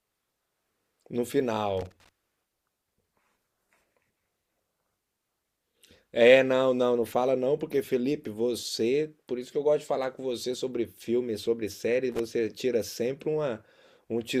no final. É, não, não, não fala não, porque Felipe, você, por isso que eu gosto de falar com você sobre filme, sobre série, você tira sempre uma, um